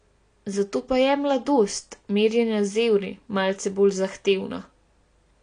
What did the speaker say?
Zato pa je mladost, merjena z evri, malce bolj zahtevna.